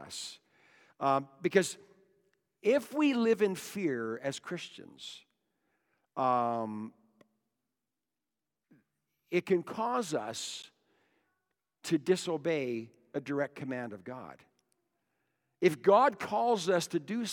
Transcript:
us. Um, because if we live in fear as Christians, um, it can cause us to disobey a direct command of God. If God calls us to do